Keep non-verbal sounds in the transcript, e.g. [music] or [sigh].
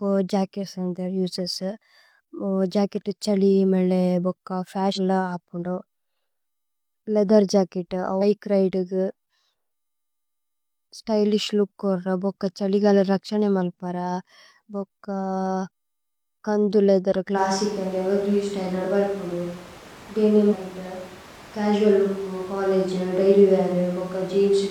ജച്കേത്സ് and their uses. Jacket ഛലി മേലേ ബുക്ക ഫശിഓന് ഗല ആപുന്ദു। [hesitation] Leather jacket bike ride ഗുദു। [hesitation] Stylish look കോര് ബുക്ക ഛലി ഗല। രക്ശനേ മല്പര ഭുക്ക കന്ദു leather classic. And evergreen style അദവരപുന്ദു ദേനിമ് ജച്കേത്। ചസുഅല് ലൂക് ചോല്ലേഗേ ദൈല്യ് വേഅര് ബുക്ക ജേഅന്സ്।